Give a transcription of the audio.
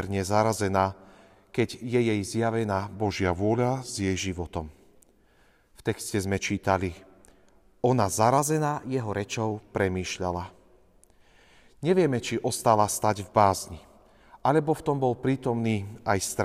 mierne zarazená, keď je jej zjavená Božia vôľa s jej životom. V texte sme čítali, ona zarazená jeho rečou premýšľala. Nevieme, či ostala stať v bázni, alebo v tom bol prítomný aj strach